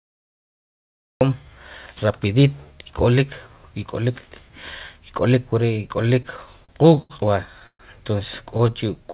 rapidito ik'olik ik'olik wre' quk' entonces k'ok chi wi'